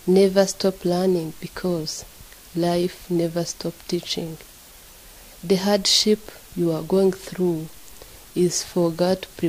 Never stop learning because life never stops teaching. The hardship you are going through is for God to